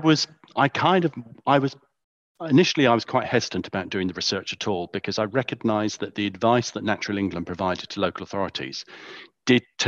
was I kind of I was initially I was quite hesitant about doing the research at all because I recognised that the advice that Natural England provided to local authorities did